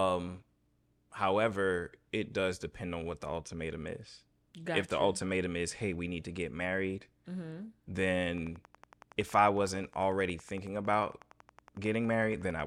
Um, however, it does depend on what the ultimatum is. Gotcha. If the ultimatum is, "Hey, we need to get married," mm-hmm. then if I wasn't already thinking about getting married, then I